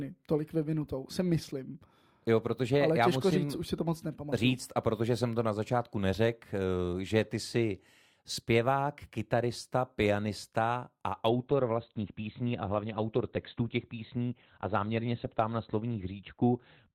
tolik vyvinutou, se myslím. Jo, protože Ale já těžko musím říct, už si to moc nepamatuju. Říct, a protože jsem to na začátku neřekl, eh, že ty si zpěvák, kytarista, pianista a autor vlastních písní a hlavně autor textů těch písní a záměrně se ptám na slovní hříčku,